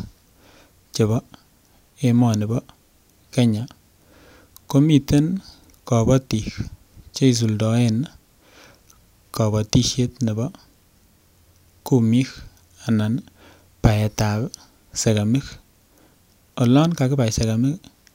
chebo emoni bo Kenya komiten kobotik cheisuldaen kobotishet nebo kumik anan paet ap sekemik olon kakipai sekemik